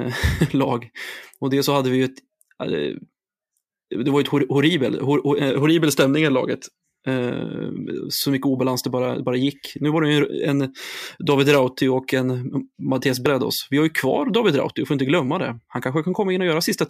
lag och dels så hade vi ju ett eh, det var ju ett hor horribel, hor eh, horribel stämning i laget Eh, så mycket obalans det bara, bara gick. Nu var det ju en David Rauti och en Mattias räddade oss. Vi har ju kvar David Rauti, får inte glömma det. Han kanske kan komma in och göra sista